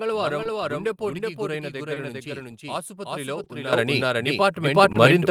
మంగళవారం గుండెపోటుకి గురైన దగ్గర నుంచి ఆసుపత్రిలో ఉన్నారని డిపార్ట్మెంట్ మరింత